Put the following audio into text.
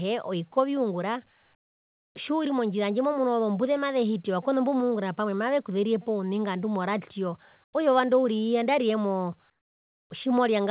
aruhe oi koviungura tjiuri mondjira handje momunu ozombuze mazehiti ovakwenu mbumungura pamwe mavekuzerirepo ouningandu moradio okutja eyuva ndo uriri nandarire tjimorianga